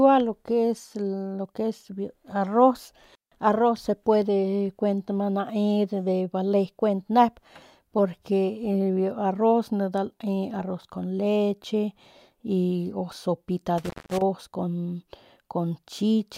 kiua lo que es el arroz arroz se puede kuent ma naep bale kuent nep porque biu arroz con leche o sopita arroz con con